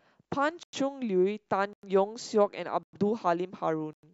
Pan Cheng Lui Tan Yeok Seong and Abdul Halim Haron